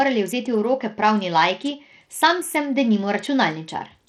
morali vzeti v roke pravni laiki, sam sem denimo računalničar.